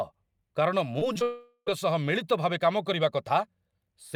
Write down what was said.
କାରଣ ମୁଁ ସହ ମିଳିତ ଭାବେ କାମ କରିବା କଥା, ସେ